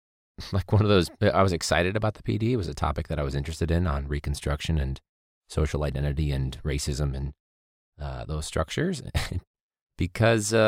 like one of those uh, I was excited about the PD. It was a topic that I was interested in on reconstruction and social identity and racism and uh, those structures. because